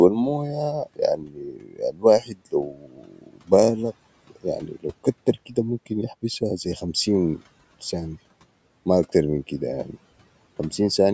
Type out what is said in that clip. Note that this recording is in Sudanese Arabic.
المويه يعني الواحد لو بالغ يعني لو كتر كده ممكن يحبس زي خمسين ثانيه ما اكتر من كده يعني خمسين ثانيه